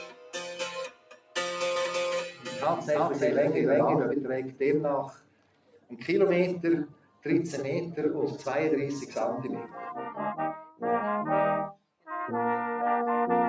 tatsächliche Länge der Bank beträgt demnach 1 Kilometer, 13 Meter und 32 Zentimeter.